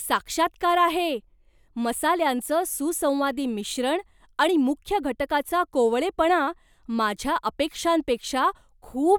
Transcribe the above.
साक्षात्कार आहे, मसाल्यांचं सुसंवादी मिश्रण आणि मुख्य घटकाचा कोवळेपणा माझ्या अपेक्षांपेक्षा खूप